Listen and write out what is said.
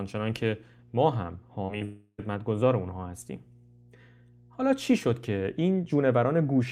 آنچنان که ما هم حامی خدمتگذار اونها هستیم حالا چی شد که این جونوران گوشگیر